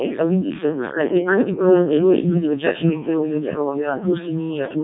it's something different lah like they other people they look at you they will judge you and tell you that oh you are too skinny you are too